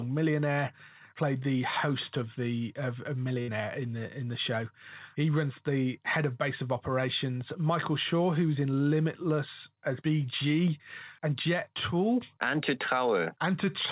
Millionaire played the host of the of a millionaire in the in the show. He runs the head of base of operations. Michael Shaw, who's in Limitless as BG, and Jet Tool. Antje Traue. Antje